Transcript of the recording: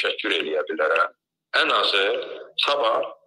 təşəkkür eləyə bilərəm. Ən azı sabah